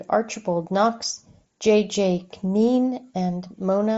Archibald Knox, J J Kneen and Mona